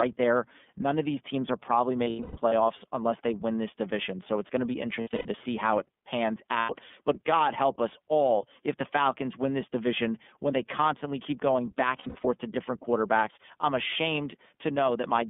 right there. None of these teams are probably making the playoffs unless they win this division. So it's going to be interesting to see how it pans out. But God help us all if the Falcons win this division when they constantly keep going back and forth to different quarterbacks. I'm ashamed to know that my